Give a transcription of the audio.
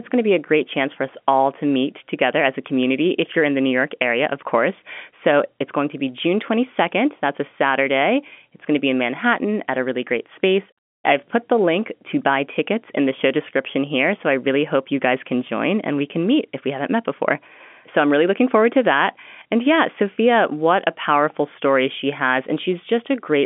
it's going to be a great chance for us all to meet together as a community if you're in the New York area, of course. So it's going to be June 22nd. That's a Saturday. It's going to be in Manhattan at a really great space. I've put the link to buy tickets in the show description here, so I really hope you guys can join and we can meet if we haven't met before. So I'm really looking forward to that. And yeah, Sophia, what a powerful story she has. And she's just a great